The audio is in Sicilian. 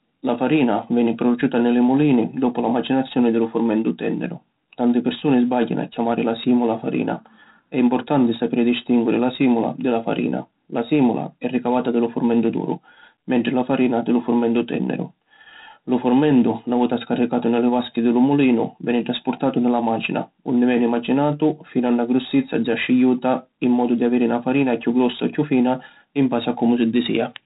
La farina veni produciuta ni li mulini doppu la macinazioni di lu furmentu tenniru. Tanti pirsuni sbagghianu a chiamari la simula ‘Farina’. È importanti sapiri distinguiri la simula di la farina. La simula è ricavata di lu furmentu duru mentri la farina di lu furmentu tenniru. Lu furmentu, na vota scarricatu ni li vaschi di lu mulinu, veni traspurtatu ni la macina unni veni macinatu finu a na grussizza già scigghiuta in modu di aviri na farina chiù grossa o chiù fina in basi a comu si disìa.